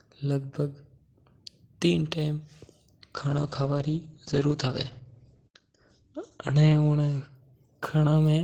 लगभग तीन टेम खाणो खाबा री जरूरत हवे। जिके में